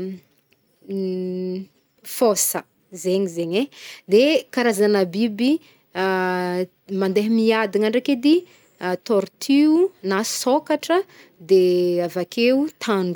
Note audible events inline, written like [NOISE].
[HESITATION] [HESITATION] fôsa, zegny zegny e, de karazagna biby [HESITATION] mandeha miadagna ndraiky edy, [HESITATION] tortue na sôkatra, de [HESITATION] avakeo